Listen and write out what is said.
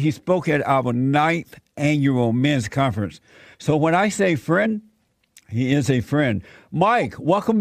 he spoke at our ninth annual men's conference. So when I say friend, he is a friend. Mike, welcome